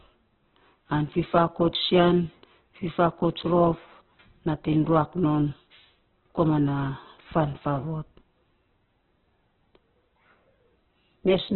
an fifakout tsian, an fifakouts rof nating ruak non komananaf faavot. Mes